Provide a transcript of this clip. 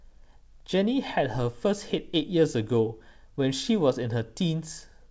Jenny had her first hit eight years ago when she was in her teens